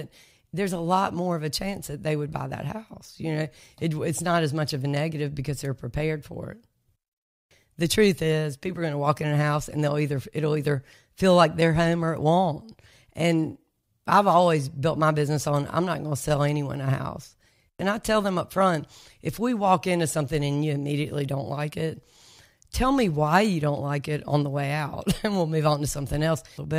it, there's a lot more of a chance that they would buy that house. You know, it, it's not as much of a negative because they're prepared for it the truth is people are going to walk in a house and they'll either it'll either feel like their home or it won't and i've always built my business on i'm not going to sell anyone a house and i tell them up front if we walk into something and you immediately don't like it tell me why you don't like it on the way out and we'll move on to something else but